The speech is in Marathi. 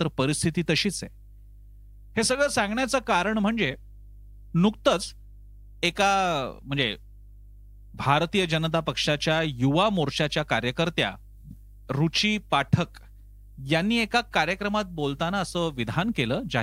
तर परिस्थिती तशीच आहे हे सगळं सांगण्याचं कारण म्हणजे नुकतंच एका म्हणजे भारतीय जनता पक्षाच्या युवा मोर्चाच्या कार्यकर्त्या रुची पाठक यांनी एका कार्यक्रमात बोलताना असं विधान केलं